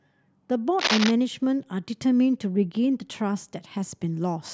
the board and management are determined to regain the trust that has been lost